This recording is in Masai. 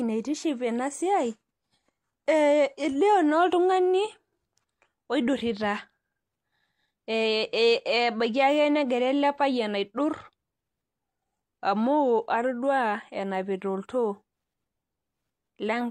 naitiship ena siai, elio naa oltung'ani oidurita ebaiki ake negira ele payian aidur amu adolita enapita oltoo le